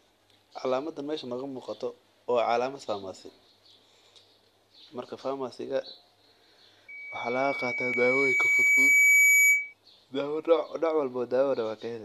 Calamada meesha nooga muuqato waa calamad farmasi waxaa laga qaata daawo fudud nooc walbo oo daawa ayaa laga